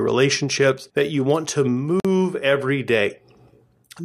relationships that you want to move every day.